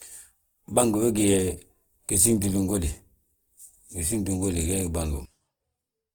Bangí we gí gee gisíŋtilin gudi, gisiŋtin gudi wee wi bangi gíw.